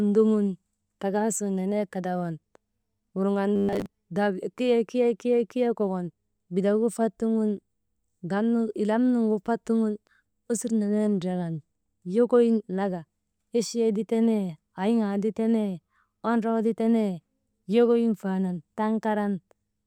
ndoŋun takasuu nenee kadawan wurgan « hesitation» kiya, kiya, kiya kokon bitagu fot suŋun gannu, ilam nugu fat suŋun osur nenen ndrakan yokoyin laka echee ti tenee, ayŋaa ti tenee, ondroo ti tenee, yokoyin faanan taŋ karan